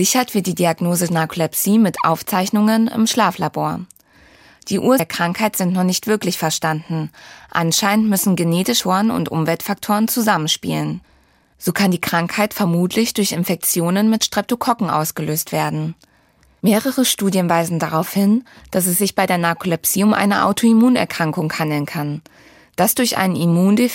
Gesichert wird die Diagnose Narkolepsie mit Aufzeichnungen im Schlaflabor. Die Ursachen der Krankheit sind noch nicht wirklich verstanden. Anscheinend müssen genetische Faktoren und Umweltfaktoren zusammenspielen. So kann die Krankheit vermutlich durch Infektionen mit Streptokokken ausgelöst werden. Mehrere Studien weisen darauf hin, dass es sich bei der Narkolepsie um eine Autoimmunerkrankung handeln kann dass durch einen Immundefekt